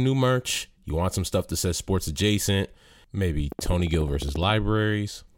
new merch? You want some stuff that says sports adjacent? Maybe Tony Gill versus libraries.